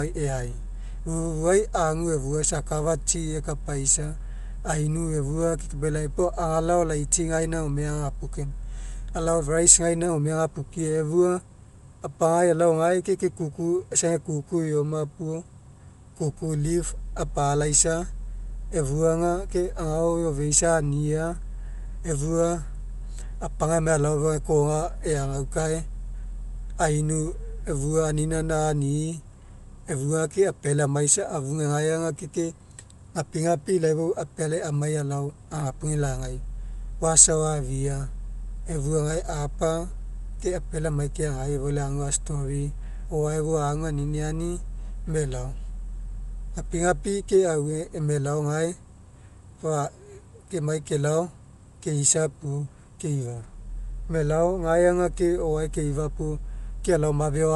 e'ai ufu'ufuai agu efua isa akafau tsi ekapaisa ainu efua ke keifa pau agalao laitsi gaina gome agagapuka, alao gae ke kuku isa ega kuku eoma puo kuku leaf apa'alaisa efua aga ke agao eofaisa ania efua apagai amai alogae efua koga eagaukae ainu efua anina gaina ani'i efua ke apealai amai isa afugai gae aga ke gapigapi lai fou apealai amai alao agapuge lagai wash ao afia efua gae apa ke apealai amai keagai efua lai agu a'story o'oae fou aniniani mo elao gapigapi ke aue amai alao gae ke ai kelao keisa puo keifa, alao gae aga o'oae keifa puo alao mafe ao